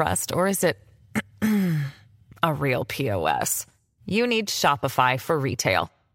trust, or is it a real POS? You need Shopify for retail.